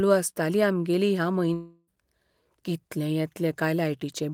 आसताली आमगेली ह्या म्हयन्यांत. कितलें येतलें काय लायटीचें